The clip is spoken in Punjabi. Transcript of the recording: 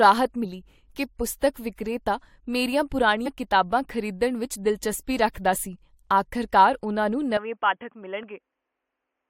ਰਾਹਤ ਮਿਲੀ ਕੀ ਪੁਸਤਕ ਵਿਕਰੇਤਾ ਮੇਰੀਆਂ ਪੁਰਾਣੀਆਂ ਕਿਤਾਬਾਂ ਖ਼ਰੀਦਣ ਵਿੱਚ ਦਿਲਚਸਪੀ ਰੱਖਦਾ ਸੀ। ਆਖ਼ਰਕਾਰ ਉਨ੍ਹਾਂ ਨੂੰ ਨਵੇਂ ਪਾਠਕ ਮਿਲਣਗੇ।